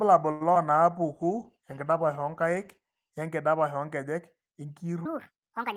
irbulabul onaapuku enkidapash oonkaik enkidapash oonkejek enkiuriwur oonkonyek?